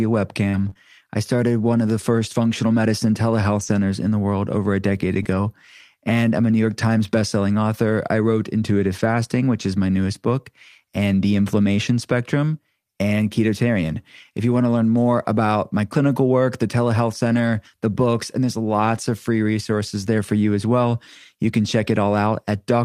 webcam. I started one of the first functional medicine telehealth centers in the world over a decade ago. And I'm a New York Times bestselling author. I wrote Intuitive Fasting, which is my newest book, and The Inflammation Spectrum and Ketotarian. If you want to learn more about my clinical work, the telehealth center, the books, and there's lots of free resources there for you as well, you can check it all out at